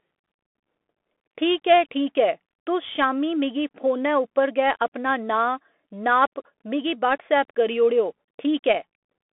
ठीक ऐ ठीक ऐ तुस शामीं मिगी फोनै उप्पर गै अपना नांऽ नाप मिगी व्हाट्सऐप करी ओड़ेओ ठीक ऐ